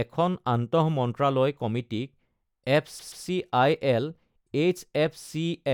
এখন আন্তঃমন্ত্ৰালয় কমিটিক এফচিআইএল এইচএফচিএল